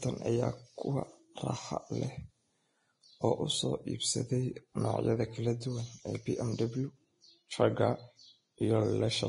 ayaa ah kuwa raaxa leh oo uu soo iibsaday noocyada kala duwan ee BMW, Jaguar iyo Lexus.